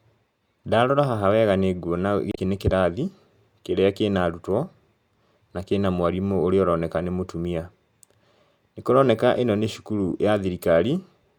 Ndarora haha wega nĩnguona gĩkĩ nĩ kĩrathi, kĩrĩa kĩna arutwo, na kĩna mwarimũ ũrĩa ũroneka nĩ mũtumia. Nĩ kũroneka ĩno nĩ cukuru ya thirikari